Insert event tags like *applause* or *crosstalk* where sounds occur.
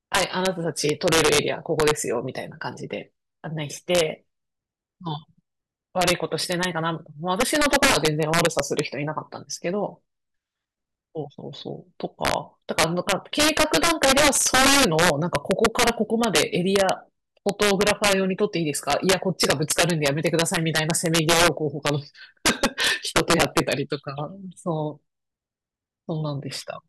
はい、あなたたち取れるエリアここですよ、みたいな感じで案内して、うん悪いことしてないかな。まあ私のところは全然悪さする人いなかったんですけど、そうそうそう。とか、だからなんか計画段階ではそういうのを、なんかここからここまでエリア、フォトグラファー用に撮っていいですかいや、こっちがぶつかるんでやめてくださいみたいな *laughs* せめぎ合いをこう他の *laughs* 人とやってたりとか、そう、そんなんでした。